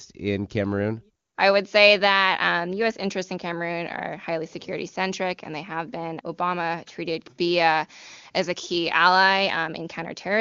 in Cameroon? I would say that um, U.S. interests in Cameroon are highly security centric, and they have been. Obama treated Biya as a key ally um, in counterterrorism